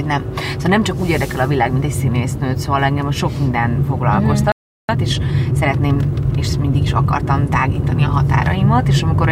nem. Szóval nem csak úgy érdekel a világ, mint egy színésznőt, szóval engem a sok minden foglalkoztat, mm. és szeretném, és mindig is akartam tágítani a határaimat, és amikor